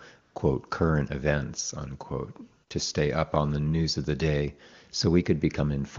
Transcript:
quote, current events, unquote, to stay up on the news of the day so we could become